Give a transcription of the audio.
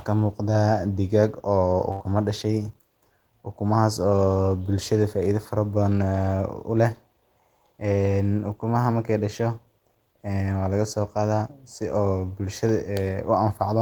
kamugda, digag oo ukuma dashay, ukumaxas oo bulshada faida fara badan ee uleh, ee ukumaxa markay dasho ee walaqasogada sii oo bulshada uanfacdo.